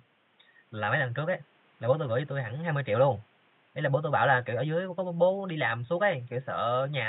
là mấy lần trước ấy là bố tôi gửi tôi hẳn 20 triệu luôn đấy là bố tôi bảo là kiểu ở dưới có bố bố đi làm suốt ấy kiểu sợ nhà